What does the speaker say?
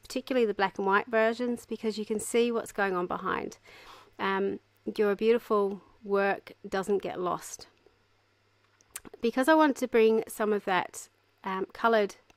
particularly the black and white versions, because you can see what's going on behind. Um, your beautiful work doesn't get lost because I wanted to bring some of that um, coloured